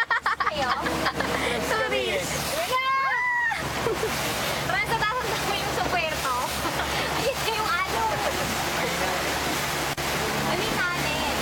Sorry.